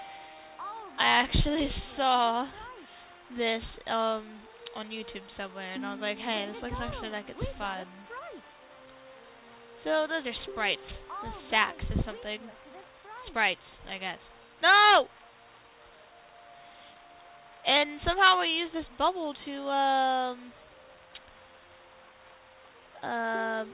I actually saw this um, on YouTube somewhere, and I was like, hey, this looks actually like it's fun. So those are sprites, those oh, sacks or something. Sprites, I guess. No. And somehow we use this bubble to um. Uh,